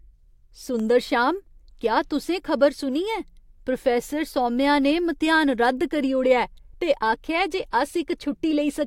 सुंदरश्याम, क्या तुसें खबर सुनी ऐ? प्रोफैसर सौम्या ने मतेहान रद्द करी ओड़ेआ ऐ ते आखेआ जे अस इक छुट्टी लेई